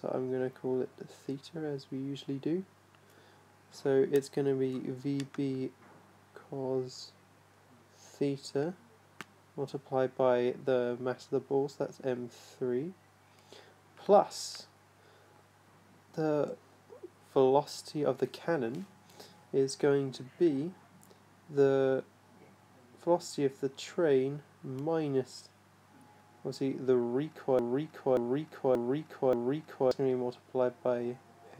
so I'm going to call it theta, as we usually do. So it's going to be VB cos theta multiplied by the mass of the ball, so that's m3, plus the velocity of the cannon is going to be the velocity of the train minus obviously the recoil going to be multiplied by